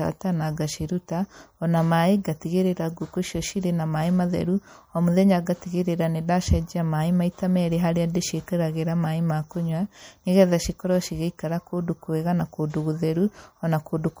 na ngaciruta. Ona maĩ ngatigĩrĩra ngũkũ icio cirĩ na maĩ matheru, o mũthenya ngatigĩrĩra nĩndacenjia maĩ maita merĩ harĩa ndĩciĩkĩragĩra maĩ ma kũnyua nĩgetha cikorwo cigĩikara kũndũ kwega na kũndũ gũtheru ona kũndũ